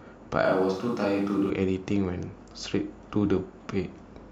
but I was too tired to do anything went straight to do bed